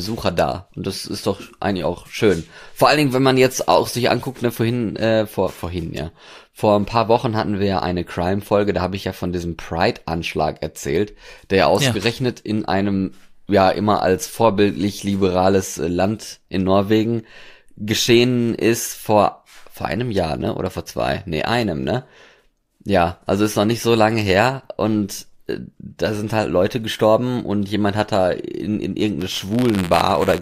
Besucher da und das ist doch eigentlich auch schön. Vor allen Dingen, wenn man jetzt auch sich anguckt, ne, vorhin, äh, vor vorhin ja, vor ein paar Wochen hatten wir ja eine Crime-Folge, da habe ich ja von diesem Pride-Anschlag erzählt, der ja ausgerechnet in einem ja immer als vorbildlich liberales äh, Land in Norwegen geschehen ist vor vor einem Jahr, ne? Oder vor zwei? Ne, einem, ne? Ja, also ist noch nicht so lange her und da sind halt Leute gestorben und jemand hat da in, in irgendeine schwulen Bar oder